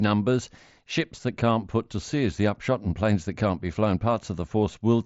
numbers, ships that can't put to sea is the upshot, and planes that can't be flown. Parts of the force will